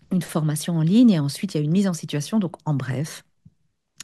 une formation en ligne, et ensuite, il y a eu une mise en situation, donc en bref.